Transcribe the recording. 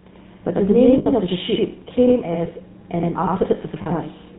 but the naming of the ship came as an utter surprise